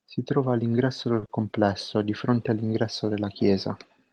Si trova all'ingresso del complesso, di fronte all'ingresso della chiesa.